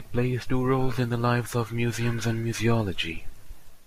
plays two roles in the lives of museums and museology.